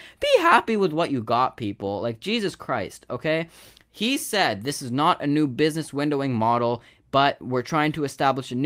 be happy with what you got people like jesus christ okay he said this is not a new business windowing model but we're trying to establish a new